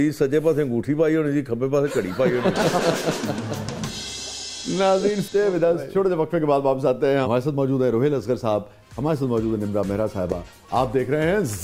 ਸੱਜੇ ਪਾਸੇ ਅੰਗੂਠੀ ਪਾਈ ਹੋਣੀ ਸੀ ਖੱਬੇ ਪਾਸੇ ਘੜੀ ਪਾਈ ਹੋਣੀ नाजीन स्टे विद छोटे से वक्फे के बाद वापस आते हैं हमारे साथ मौजूद है रोहेल असगर साहब हमारे साथ मौजूद है निमरा मेहरा साहबा आप देख रहे हैं